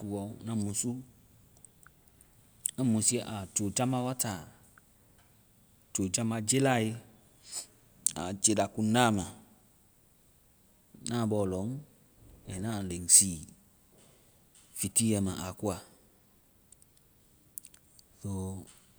Na musu. Amu musiiɛ a jojamba wa taa. Jojamba jelae! Aa jela kundama. Na bɔ lɔŋ kɛ naa len sii fitiiɛ ma a koa. Ɔ